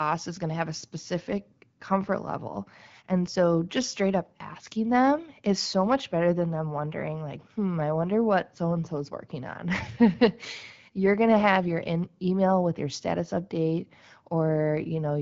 boss is going to have a specific comfort level. And so just straight up asking them is so much better than them wondering, like, hmm, I wonder what so and so's working on. You're going to have your in- email with your status update or, you know,